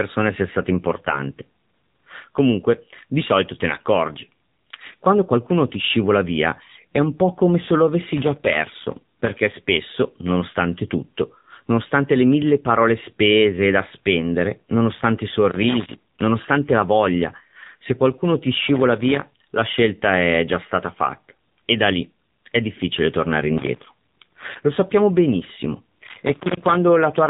persona sia stata importante. Comunque, di solito te ne accorgi. Quando qualcuno ti scivola via, è un po' come se lo avessi già perso, perché spesso, nonostante tutto, nonostante le mille parole spese e da spendere, nonostante i sorrisi, nonostante la voglia, se qualcuno ti scivola via, la scelta è già stata fatta e da lì è difficile tornare indietro. Lo sappiamo benissimo. È come quando la tua